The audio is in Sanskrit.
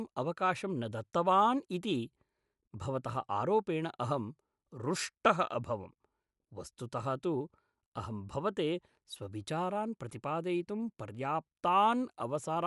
अवकाशं न दत्तवान् इति भवतः आरोपेण अहं रुष्टः अभवं, वस्तुतः तु अहं भवते स्वविचारान् प्रतिपादयितुं पर्याप्तान् अवसरान्